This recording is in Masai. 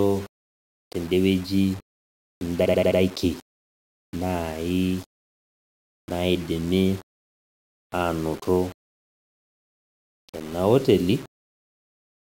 tedewueji idaikin nai naidimi anoto tena oteli,